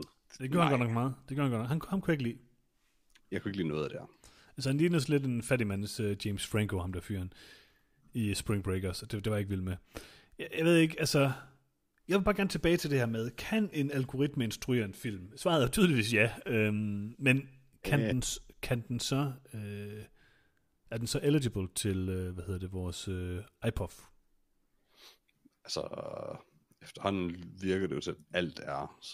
det gør Nej. han godt nok meget. Det gør han godt nok. Han, ham kunne jeg ikke lide. Jeg kunne ikke lide noget af det her. Altså, han ligner lidt en fattig mands uh, James Franco, ham der fyren, i Spring Breakers. Det, det var jeg ikke vild med. Jeg, jeg ved ikke, altså... Jeg vil bare gerne tilbage til det her med, kan en algoritme instruere en film? Svaret er tydeligvis ja, øhm, men kan, øh. den, kan den så... Øh, er den så eligible til, øh, hvad hedder det, vores øh, iPod? Altså, efterhånden virker det jo til, at alt er,